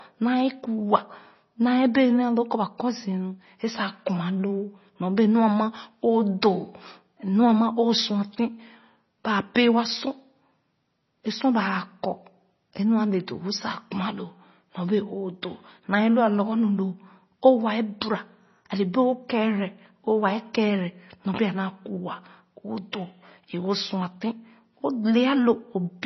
naa ee kuu wa naa bee nee a lo kɔ ba kɔ zii nu ee sa a kuma loo nyɔbee nu ama o doo nu ama o sua tèn ba pèè ee sor baa kɔ ee nu a le doo-wo sa kuma loo nyɔbee o doo naa ee lu a lorgor loo o waa bura a le bee o kɛɛrɛ o waa kɛɛrɛ nyɔ bee a naa kuu o wo doo ee o sua tèn o le a lo o